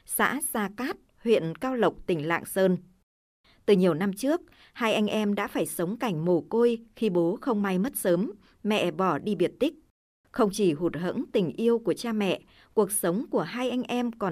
xã Gia Cát, huyện Cao Lộc, tỉnh Lạng Sơn. Từ nhiều năm trước, hai anh em đã phải sống cảnh mồ côi khi bố không may mất sớm, mẹ bỏ đi biệt tích. Không chỉ hụt hẫng tình yêu của cha mẹ, cuộc sống của hai anh em còn